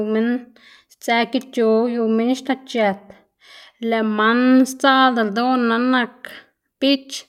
minn sdzë gic̲h̲o yu minn xta c̲h̲ët, lëꞌ man sdzaꞌlda ldonána nak biꞌch